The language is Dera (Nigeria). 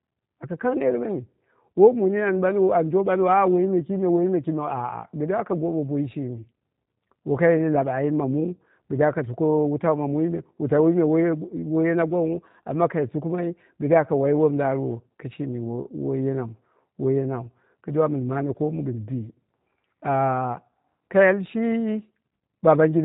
aka kang nemani woi mu nini an ɗalwo an do ɓalwo ah woiyi kime, woiyi me kimeu ah kɨdda ka gowe boiyi shimi, wokai laɗa ayim ma muu kɨdda ka tuke wutau ma mu, wutauwi me woi yana gwangnghu kai tukɨmai kɨdda ka tulle wutan ma mu, wutauwi me woi yana gwangnghu kai tukɨmai kɨdda ka woi wom la arwo kishimi woi yenau, woi yenau kɨdda mun mane koomu gɨn bi kai al shi babangidai